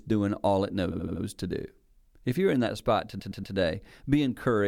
doing all it knows to do. If you're in that spot today, be encouraged